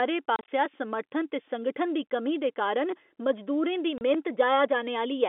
पासेआ समर्थन ते संगठन दी कमी दे कारण मजदूरें दी मेह्नत जाया जाने आह्‌ली ऐ।